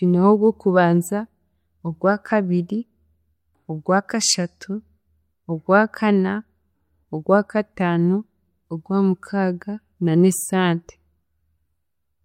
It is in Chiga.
twineho; Ogwokubanza, Ogwakabiri, Ogwakashatu, Ogwakana, Ogwakataano, Ogwamukaaga, na n'Esande.